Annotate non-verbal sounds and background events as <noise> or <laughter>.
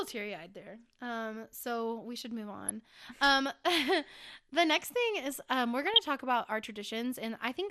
teary eyed there. Um, so we should move on. Um, <laughs> the next thing is um, we're going to talk about our traditions, and I think